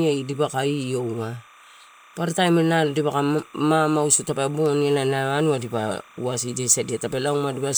dipaka ioua, paparataim ela dipaka mamausu, tape boni ela ma nua dipa wasi sadia, tadipa lauma dipa